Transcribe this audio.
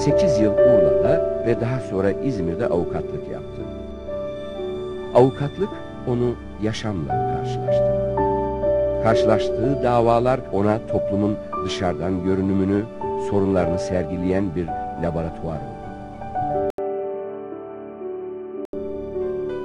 8 yıl Urla'da ve daha sonra İzmir'de avukatlık yaptı. Avukatlık onu yaşamla karşılaştırdı. Karşılaştığı davalar ona toplumun dışarıdan görünümünü, sorunlarını sergileyen bir laboratuvar oldu.